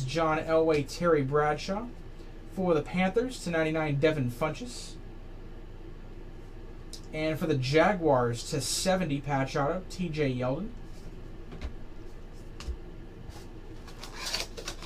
John Elway, Terry Bradshaw. For the Panthers, to 99 Devin Funchess. And for the Jaguars, to 70 Patch Auto, TJ Yeldon.